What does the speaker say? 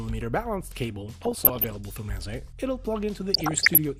balanced cable, also available through Meze. It'll plug into the EarStudio